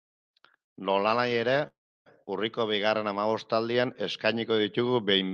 Nolanahi ere, urriko bigarren hamabostaldian eskainiko ditugu behin